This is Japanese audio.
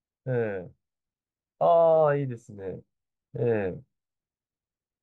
ええ。ああ、いいですね。ええ。